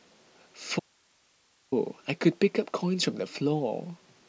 four ago I could pick up coins from the floor